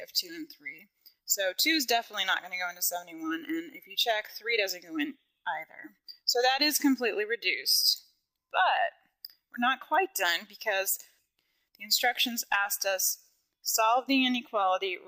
have 2 and 3. So 2 is definitely not going to go into 71, and if you check, 3 doesn't go in either. So that is completely reduced. But we're not quite done because the instructions asked us solve the inequality,